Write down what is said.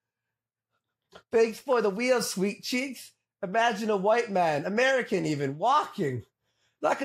Thanks for the wheel, sweet cheeks. Imagine a white man, American even, walking. Not gonna